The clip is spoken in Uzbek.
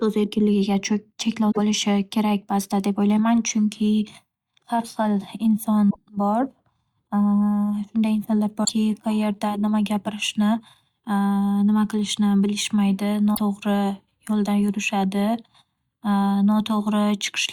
So'z erkinligiga cho'k-cheklovlar bo'lishi kerak ba'zida deb o'ylayman, chunki har xil inson bor. Shunday insonlar borki qayerda nima gapirishni, nima qilishni bilishmaydi, noto'g'ri yo'ldan yurishadi, noto'g'ri chiqishlar